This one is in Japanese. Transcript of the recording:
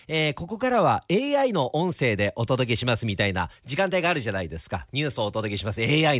えー、ここからは AI の音声でお届けしますみたいな時間帯があるじゃないですか。ニュースをお届けします。AI